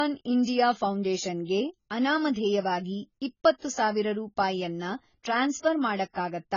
India foundation ಗೆ ಅನಾಮಧೇಯವಾಗಿ ೨೦೦೦೦ ರೂಪಾಯನ್ನ ಟ್ರಾನ್ಸ್‌ಫ಼ರ್‌ ಮಾಡಕ್ಕಾಗತ್ತಾ?